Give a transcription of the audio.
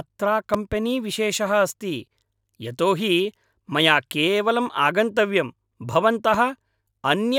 यात्राकम्पेनीविशेषः अस्ति, यतोहि मया केवलम् आगन्तव्यम्, भवन्तः अन्यत्